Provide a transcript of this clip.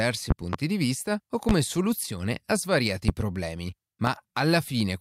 diversi punti di vista o come soluzione a svariati problemi. Ma alla fine